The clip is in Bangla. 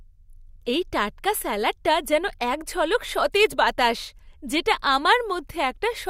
এই টাটকা স্যালাডটা যেন এক ঝলক সতেজ বাতাস, যেটা আমার মধ্যে একটা